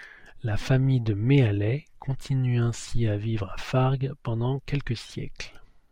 La famille de Méallet continue ainsi à vivre à Fargues pendant quelques siècles.